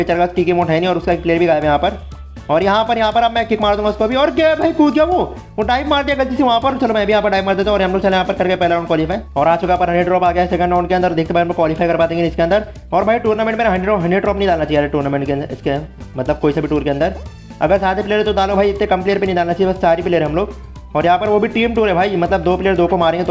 बेचारा की मोट है नहीं और उसका प्लेयर भी गायब है यहाँ पर और यहाँ पर यहाँ पर अब मैं किक मार दूंगा उसको भी और क्या भाई कूद गया वो वो डाइव मार दिया गलती से वहाँ पर चलो मैं भी यहाँ पर डाइव मार देता हूँ और हम लोग चले यहाँ पर करके पहला राउंड क्वालीफाई और आ चुका पर हंड्रेड ड्रॉप आ गया सेकंड राउंड के अंदर देखते भाई हम क्वालीफाई कर पाते हैं इसके अंदर और भाई टूर्नामेंट में हंड्रेड हंड्रेड ड्रॉप नहीं डालना चाहिए टूर्नामेंट के अंदर इसके मतलब कोई से भी टूर के अंदर अगर सारे प्लेयर तो डालो भाई इतने कम प्लेयर पर नहीं डालना चाहिए बस सारी प्लेयर हम लोग और यहाँ पर वो भी टीम टूर है भाई मतलब दो प्लेयर दो को मारेंगे